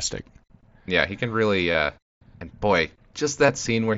Yeah, he can really. Uh, and boy, just that scene where